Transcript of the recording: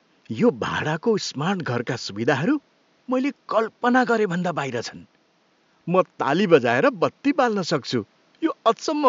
यो भाडाको स्मार्ट घरका सुविधाहरू मैले कल्पना गरेभन्दा बाहिर छन्। म ताली बजाएर बत्ती बाल्न सक्छु, यो अचम्मको